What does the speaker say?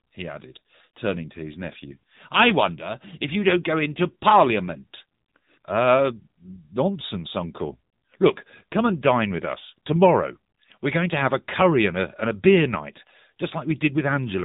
he added, turning to his nephew. I wonder if you don't go into Parliament. Uh, nonsense, uncle. Look, come and dine with us tomorrow. We're going to have a curry and a, and a beer night, just like we did with Angela